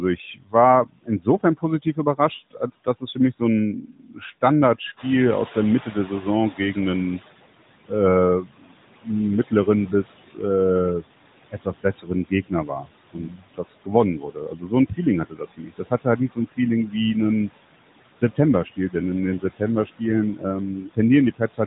ich war insofern positiv überrascht, als dass es für mich so ein Standardspiel aus der Mitte der Saison gegen einen äh, mittleren bis äh, etwas besseren Gegner war und mhm. das gewonnen wurde. Also so ein Feeling hatte das für mich. Das hatte halt nicht so ein Feeling wie einen september spielt, denn in den September-Spielen ähm, tendieren die Pets halt